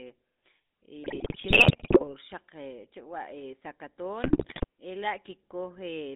he chee' o rixaq taq che rib'e' wa' sakatoon ela' kikkoj e